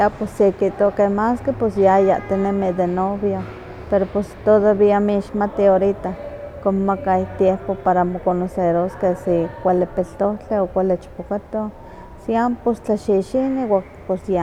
ya pues ya kihtowah ke maske pues yayahtinemi de novio, pero pues todavía moixmati ahorita, konmaka itiepo para moconoceroskeh si kuali piltontli o kuali ichpokatoh, si amo por tlaxixini iwa pues ya.